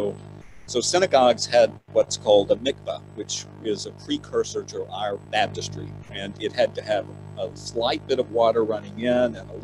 so synagogues had what's called a mikvah, which is a precursor to our baptistry. And it had to have a slight bit of water running in and a